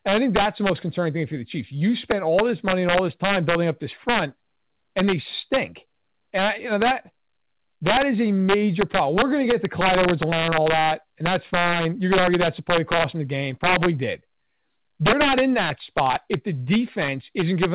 And I think that's the most concerning thing for the Chiefs. You spent all this money and all this time building up this front, and they stink. And I, you know that that is a major problem. We're going to get to Clyde Edwards-Helaire and all that, and that's fine. You could argue that's the play that cost him the game. Probably did. They're not in that spot if the defense isn't giving